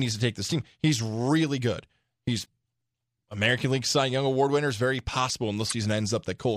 needs to take this team. He's really good. He's American League Cy Young Award winner. It's very possible, and this whole season ends up that Cole